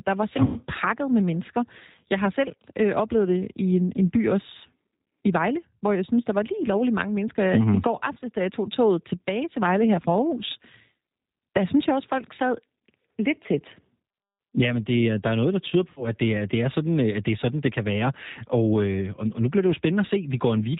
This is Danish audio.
det, der var simpelthen oh. pakket med mennesker. Jeg har selv øh, oplevet det i en, en by også, i Vejle, hvor jeg synes, der var lige lovlig mange mennesker. Mm-hmm. I går aftes, da jeg tog toget tilbage til Vejle her fra Aarhus, der synes jeg også, folk sad lidt tæt. Ja, men det, der er noget, der tyder på, at det er, det er, sådan, øh, at det er sådan, det kan være. Og, øh, og nu bliver det jo spændende at se. Vi går en weekend